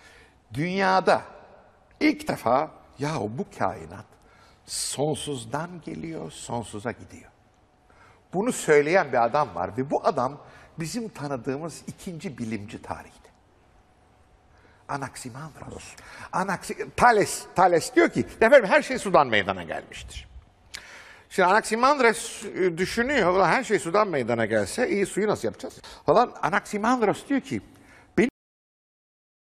dünyada ilk defa ya bu kainat sonsuzdan geliyor, sonsuza gidiyor. Bunu söyleyen bir adam var ve bu adam bizim tanıdığımız ikinci bilimci tarihte. Anaximandros. Anaksi Thales, Thales diyor ki, efendim her şey sudan meydana gelmiştir. Şimdi Anaximandros e, düşünüyor, Ulan her şey sudan meydana gelse iyi suyu nasıl yapacağız? Falan Anaximandros diyor ki, benim